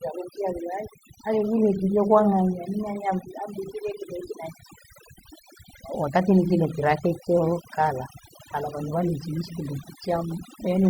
takokyarukia uwahi au ile gizo kwa ng'anya niwanyambu ambujire kibao kinanchi wakati ni kilo kilake keho kala, kala vanduvandu nchichi ndo kichaa yaani